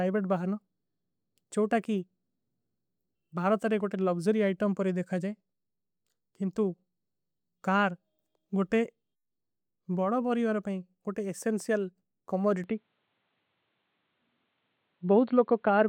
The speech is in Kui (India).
ପ୍ରାଇବେଟ ବହାନ ଚୋଟା କୀ ଭାରତାରେ କୋଟେ ଲକ୍ଜରୀ। ଆଇଟମ ପରେ ଦେଖା ଜାଏଂ କିନ୍ଟୁ କାର ଗୋଟେ ବଡୋ ବଡୀ ଵାରେ ପେଂଗ। କୋଟେ ଏସେଂସ୍ଯଲ କମୋଡିଟୀ ବହୁତ ଲୋଗୋଂ କାର